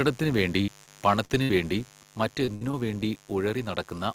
ഭക്ഷണത്തിനു വേണ്ടി പണത്തിനു വേണ്ടി മറ്റെന്തിനോ വേണ്ടി ഉഴറി നടക്കുന്ന